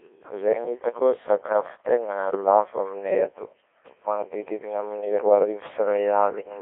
zaigny hitako sakafo taigna lafi aminay atô magnodidigny 12000AR